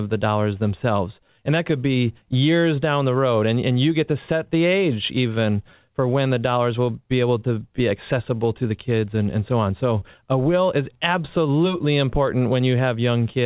of the dollars themselves. And that could be years down the road and, and you get to set the age even for when the dollars will be able to be accessible to the kids and, and so on. So a will is absolutely important when you have young